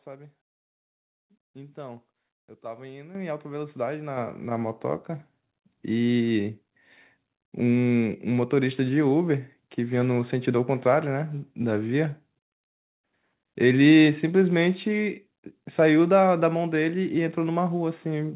sabe? Então, eu tava indo em alta velocidade na, na motoca e um, um motorista de Uber, que vinha no sentido ao contrário, né, da via, ele simplesmente saiu da, da mão dele e entrou numa rua, assim,